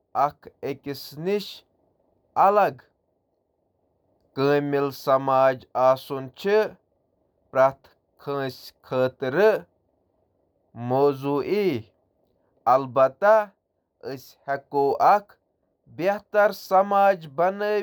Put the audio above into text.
چھِ مُمکِن: